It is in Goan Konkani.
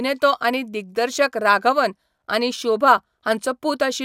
अभिनेतो आनी दिग्दर्शक राघवन आनी शोभा हांचो पूत आशिल्लो.